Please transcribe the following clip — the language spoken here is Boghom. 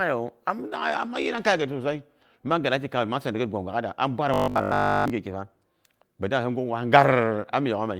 wu, am dang mang yilang kaya gyet sosai, mang gadang ki kaamyet, mang sanda gyet gwangwada, am bwag'ara bwag'arangha sosai pang am ngheki fa mi dangha he guk waa ngaar amiyo ghime,